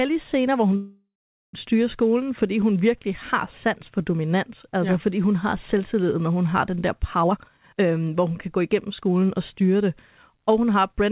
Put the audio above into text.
Kelly scener, hvor hun styrer skolen, fordi hun virkelig har sans for dominans. Altså ja. fordi hun har selvtilliden, og hun har den der power øh, hvor hun kan gå igennem skolen og styre det. Og hun har